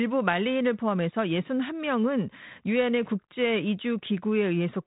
일부 말리인을 포함해서 61명은 유엔의 국제 이주 기구에 의해서